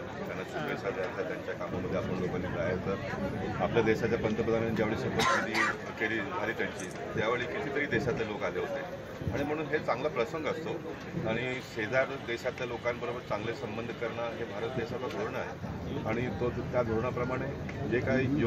त्यांना शुभेच्छा द्यायच्या त्यांच्या कामामध्ये आपण लोकांनी जायचं आपल्या देशाच्या पंतप्रधानांनी ज्यावेळी शपथ केली झाली त्यांची त्यावेळी कितीतरी देशातले लोक आले होते आणि म्हणून हे चांगला प्रसंग असतो आणि शेजार देशातल्या लोकांबरोबर चांगले संबंध करणं हे भारत देशाचं धोरण आहे आणि तो त्या धोरणाप्रमाणे जे काही